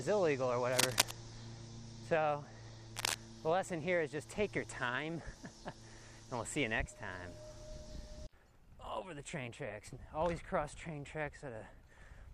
is illegal or whatever. So the lesson here is just take your time and we'll see you next time. Over the train tracks, and always cross train tracks at a